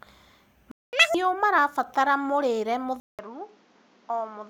mahiũ marabatara mũrĩre mũtheru o